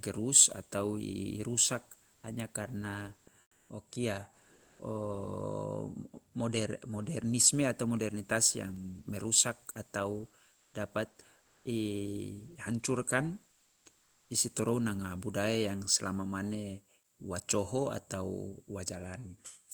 tergerus atau i rusak oleh karena kia o modern modernisme atau modernitas yang merusak atau dapat i munculkan i sitorou nanga budaya yang selama mane wa coho atau wa jalani.